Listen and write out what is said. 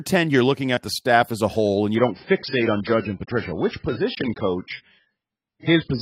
pretend you're looking at the staff as a whole and you don't fixate on Judge and Patricia. Which position coach? His